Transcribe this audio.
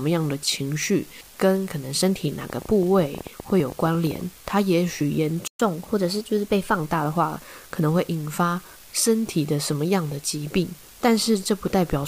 么样的情绪，跟可能身体哪个部位会有关联。它也许严重，或者是就是被放大的话，可能会引发身体的什么样的疾病。但是这不代表